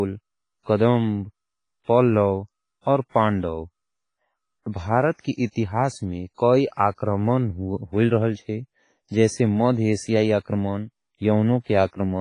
कदंब पल्लव और पांडव। भारत के इतिहास में कई आक्रमण होयल रहल छे। जैसे यमन आक्रमण